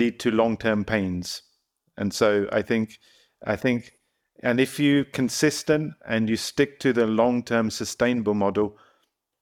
lead to long term pains. And so I think, I think, and if you consistent and you stick to the long term sustainable model,